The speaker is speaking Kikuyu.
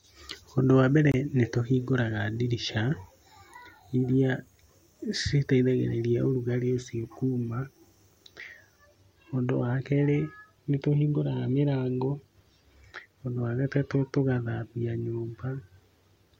Ũndũ wa mbere nĩtũhingũraga ndirica iria citethagĩrĩa ũrugarĩ ũcio kuuma. Ũndũ wakerĩ nĩtũhingũraga mĩrango. Ũndũ wagatatũ tũgathambia nyũmba